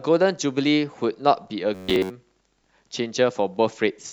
Golden Jubilee would not be a game changer for birth rates